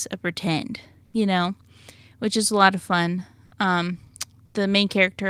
a pretend, you know, which is a lot of fun. Um, the main character,